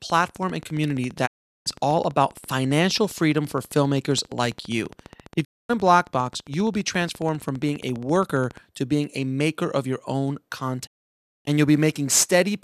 platform and community that all about financial freedom for filmmakers like you. If join Blackbox, you will be transformed from being a worker to being a maker of your own content. And you'll be making steady